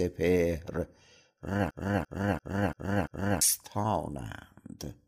سپهر مستانند